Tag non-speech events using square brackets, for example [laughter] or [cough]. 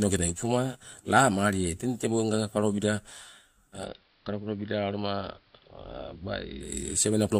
osinoketai upoma lamaliai, teng tewongaka kalobila [hesitation] kalokalobila aloma by seven o klok